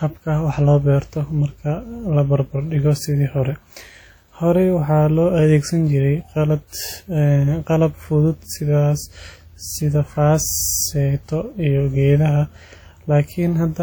habka wax loo beerto marka la barbardhigo sidii hore. Horey waxaa loo adeegsan jiray qalab fudud sida faas, seeto iyo geedaha, laakiin hadda